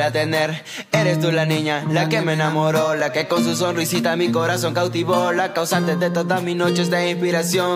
tener. Eres tú la niña, la que me enamoró, la que con su sonrisita mi corazón cautivó, la causante de todas mis noches de inspiración.